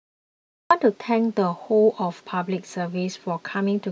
want to thank the whole of the Public Service for coming